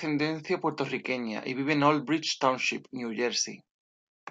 ascendencia puertorriqueña y vive en Old Bridge Township, New Jersey.